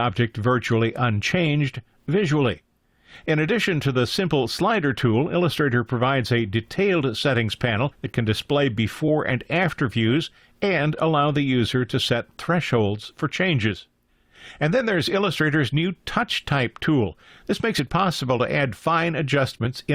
object virtually unchanged visually. In addition to the simple slider tool, Illustrator provides a detailed settings panel that can display before and after views and allow the user to set thresholds for changes. And then there's Illustrator's new Touch Type tool. This makes it possible to add fine adjustments in